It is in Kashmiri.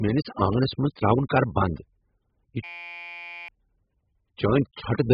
میٛٲنس آنٛگنس منٛز ترٛاون کر بنٛد، یہ چٲنۍ ژھۄٹہٕ